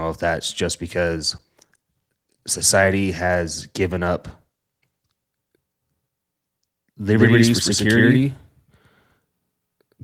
know if that's just because society has given up liberties for security, given